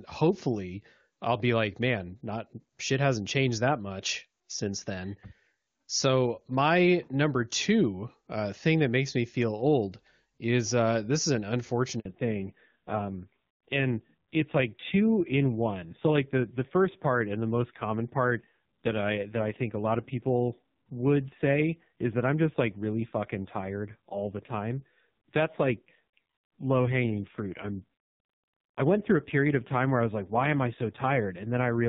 hopefully I'll be like man not shit hasn't changed that much since then so my number 2 uh, thing that makes me feel old is uh, this is an unfortunate thing um, and it's like two in one so like the the first part and the most common part that I that I think a lot of people would say is that I'm just like really fucking tired all the time that's like low hanging fruit. I'm I went through a period of time where I was like, why am I so tired? And then I